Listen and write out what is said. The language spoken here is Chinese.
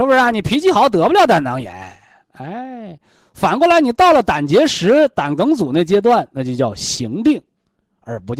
不是啊？你脾气好，得不了胆囊炎。哎，反过来，你到了胆结石、胆梗阻那阶段，那就叫形病，而不